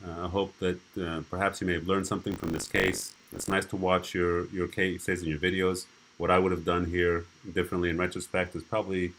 Uh, I hope that uh, perhaps you may have learned something from this case. It's nice to watch your, your cases and your videos what I would have done here differently in retrospect is probably